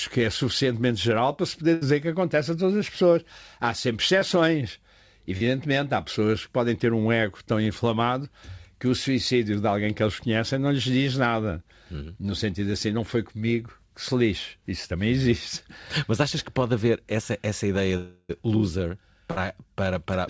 que é suficientemente geral para se poder dizer que acontece a todas as pessoas. Há sempre exceções. Evidentemente, há pessoas que podem ter um ego tão inflamado que o suicídio de alguém que eles conhecem não lhes diz nada. Uhum. No sentido assim, não foi comigo que se lixe. Isso também existe. Mas achas que pode haver essa, essa ideia loser para. para, para...